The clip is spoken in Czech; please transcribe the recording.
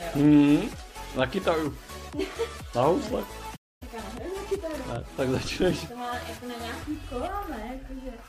jo. Mm, na kytaru. na housle. Tak já nehraju na kytaru. Ne, tak začneš. To má jako na nějaký kola, ne?